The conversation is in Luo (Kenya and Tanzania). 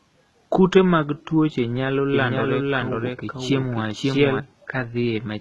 Kute mag tuoche nyalo landore ka owuok e chiemo achiel ka dhi